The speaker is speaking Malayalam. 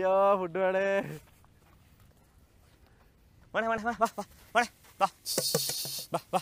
അയ്യോ ഫുഡ് വേണേ വേണേ വാ വാ വാ